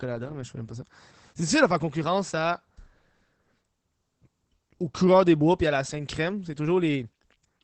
colada, mais je sais même pas ça. C'est difficile de faire concurrence à. Au coureur des bois puis à la Sainte Crème. C'est toujours les